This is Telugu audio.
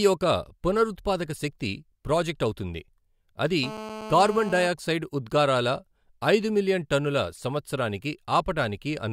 ఒక పునరుత్పాదక శక్తి ప్రాజెక్ట్ అవుతుంది, అది కార్బన్ డయాక్సైడ్ ఉద్గారాల ఐదు మిలియన్ టన్నుల సంవత్సరానికి ఆపటానికి